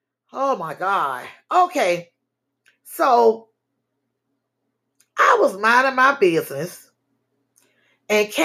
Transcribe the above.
Oh my God. Okay. So I was minding my business and